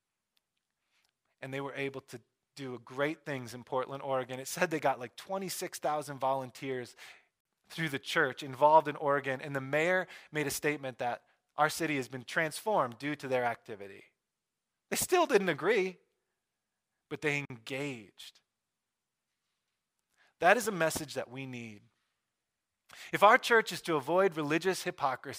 And they were able to do great things in Portland, Oregon. It said they got like 26,000 volunteers through the church involved in Oregon. And the mayor made a statement that our city has been transformed due to their activity. They still didn't agree, but they engaged. That is a message that we need. If our church is to avoid religious hypocrisy,